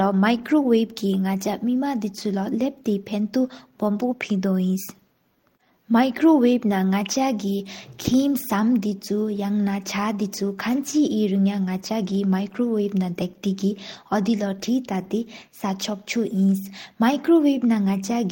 མིཀྵོརིབ་གི་ནགཆ་མེ་མག་ལོ་ལབ་ཏེ། བང་འུ་ལབ་ཏེ་བརྦོ་ཕིནདོ་ཨིནས། མིཀྵོརིབ་ན་ནགཆ་གི་ཁེམ་སམ་བཅུ། དི་ཆུ་ཡ་ན་ཆག་དི་ཆུ་ཁན་གྱི་ཨིན་རུ་ཡ། ནགཆ་གི་མིཀྵོརིབ་ན་དར་ཏེ་གི། འོ་དེ་ལོ་དེ་ཐག་ཏི་ས་ཆོག་བཅུ།